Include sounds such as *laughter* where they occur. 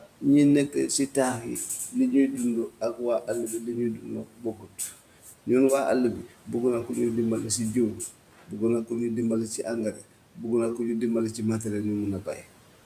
ñi nekkee si taax yi *noise* lu ñuy dund ak waa àll bi lu ñuy dund bokkut. Ñun waa àll bi buggu na *noise* ku ñuy dimbale si jiw *noise* buggu na ku ñu dimbale si angare, buggu na ku ñu dimbale ci matériel yu ñu mun a béyee.